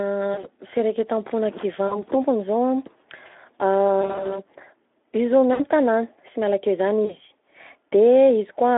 Firaikentam-pona kiva amin’ny tompony zao: izy zao an miambin-tanàna, tsy miala akeo izany izy, de izy koa